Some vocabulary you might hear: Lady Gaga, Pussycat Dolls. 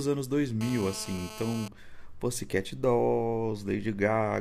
anos 2000, assim. Então, Pussycat Dolls, Lady Gaga,